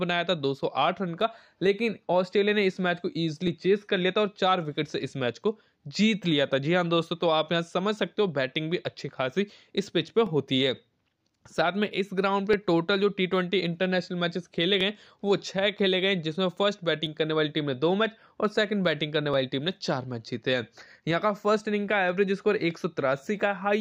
बनाया था 208 रन का लेकिन ऑस्ट्रेलिया ने इस मैच को ईजिली चेस कर लिया था और चार विकेट से इस मैच को जीत लिया था जी हाँ दोस्तों तो आप यहाँ समझ सकते हो बैटिंग भी अच्छी खासी इस पिच पर होती है साथ में इस ग्राउंड पे टोटल जो टी ट्वेंटी इंटरनेशनल मैचेस खेले गए वो छः खेले गए जिसमें फर्स्ट बैटिंग करने वाली टीम ने दो मैच और सेकंड बैटिंग करने वाली टीम ने चार मैच जीते हैं यहाँ का फर्स्ट इनिंग का एवरेज स्कोर एक का